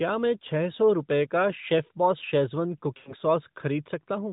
क्या मैं छः सौ रुपये का शेफ़बॉस शेज़वान कुकिंग सॉस खरीद सकता हूँ